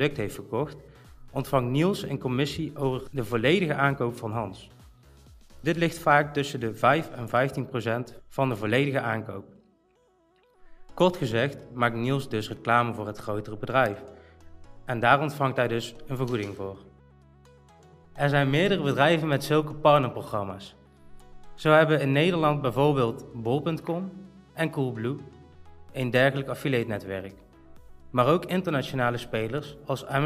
heeft verkocht, ontvangt Niels een commissie over de volledige aankoop van Hans. Dit ligt vaak tussen de 5 en 15 procent van de volledige aankoop. Kort gezegd maakt Niels dus reclame voor het grotere bedrijf en daar ontvangt hij dus een vergoeding voor. Er zijn meerdere bedrijven met zulke partnerprogramma's. Zo hebben in Nederland bijvoorbeeld Bol.com en Coolblue een dergelijk affiliate netwerk. Maar ook internationale spelers als